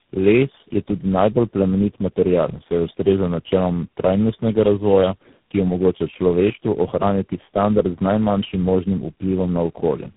Les je tudi najbolj plemenit material, saj ustreza načelom trajnostnega razvoja, ki omogoča človeštvu ohranjati standard z najmanjšim možnim vplivom na okolje.